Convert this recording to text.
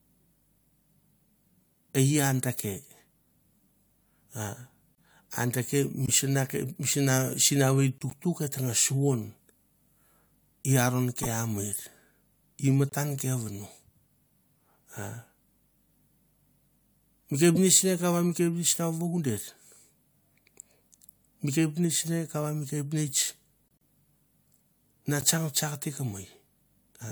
e i a deke a mis sinavei tuktuk et tangas suvon i aron ke amer, i matan ke vono, a mi kepnets ne kava mi kepnets na vakuder mi kapneits ne kava mi kepnets na tsang vatsakte ka mei.